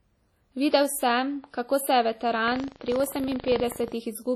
Videl sem, kako se je veteran pri oseminpetdesetih